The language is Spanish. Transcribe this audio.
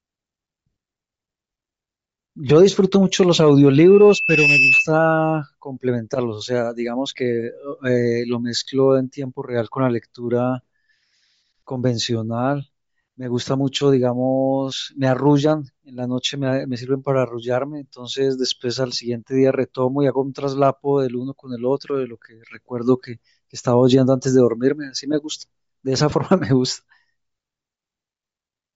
yo disfruto mucho los audiolibros, pero me gusta complementarlos, o sea, digamos que eh, lo mezclo en tiempo real con la lectura convencional. Me gusta mucho, digamos, me arrullan, en la noche me, me sirven para arrullarme, entonces después al siguiente día retomo y hago un traslapo del uno con el otro, de lo que recuerdo que, que estaba oyendo antes de dormirme, así me gusta, de esa forma me gusta.